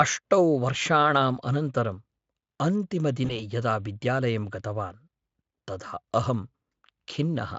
अष्टौ वर्षाणाम् अनन्तरम्, अन्तिमदिने यदा विद्यालयं गतवान् तदा अहं खिन्नः